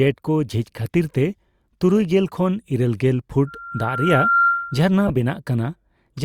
ᱜᱮᱹᱴᱠᱚ ᱡᱷᱤᱡ ᱠᱷᱟᱛᱤᱨ ᱛᱮ ᱛᱩᱨᱩᱭᱜᱮᱞ ᱠᱷᱚᱱ ᱤᱨᱟᱹᱞᱜᱮᱞ ᱯᱷᱩᱴ ᱫᱟᱜ ᱨᱮᱭᱟᱜ ᱡᱷᱟᱨᱱᱟ ᱵᱮᱱᱟᱜ ᱠᱟᱱᱟ